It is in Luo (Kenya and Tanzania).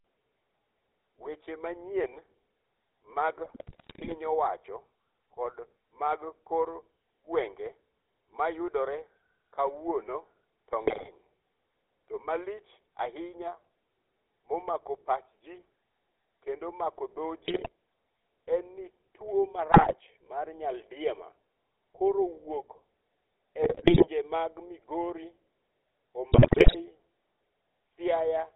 Weche manyien mag piny owacho kod mag kor gwenge mayudore kawuono to ng'eny. To malich ahinya momako pach ji kendo omako dho ji en ni tuo marach mar nyaldiema koro owuok e pinje mag Migori, Homabay, Siaya,